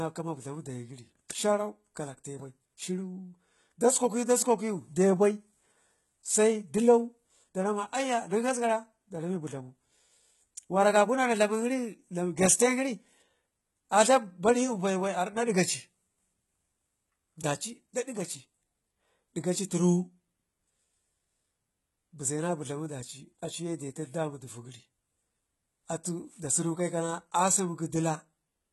gəma budlamu dayən gəri sharau ka lakte bai shiru daskwakuyu daskwakuyu debai sedilau daramma anya nengasgara da rammi budlamu waragagu nana dlamin gəri gasten gəri a dlaɓu ba ri inpayu bai ardi nadgaci daci dakgaci dikgacu tunu beze na budlamu adaci aciye detan dan damu duvu gəri atu dasunu kekana asem kə dila.